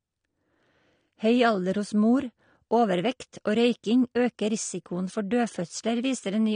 Høy alder hos mor, overvekt og røyking øker risikoen for dødfødsler, viser en ny